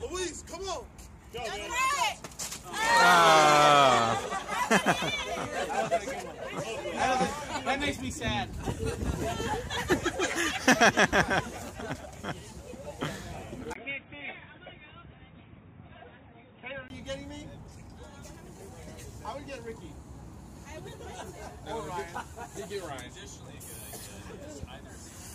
Luis, come on. Ah. that makes me sad. can't see. Here, are you getting me? I would get Ricky. I would get Or Ryan. You get Ryan. Traditionally, good idea